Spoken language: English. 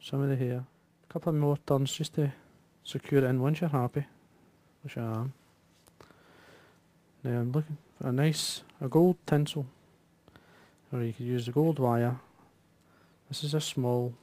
some of the hair. A couple of more turns just to secure it in once you're happy, which I am. Now I'm looking for a nice, a gold tinsel, or you could use the gold wire. This is a small